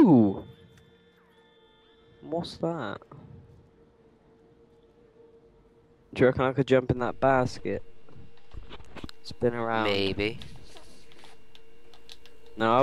What's that? Do you reckon I could jump in that basket? Spin around. Maybe. No,